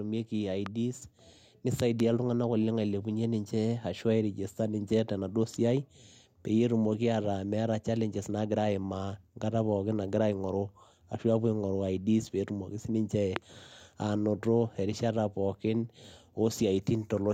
natumieki IDs. Nisaidia iltung'anak oleng' ailepunye ninche ashu airegister ninche tenaduo siai peyie etumoki ataa meeta challenges naagira aaimaa enkata pookin nagira aing'oru ashu aapuo aing'oru IDs peetumoki sinche aanoto erishata pookin oo siaitin tolosho.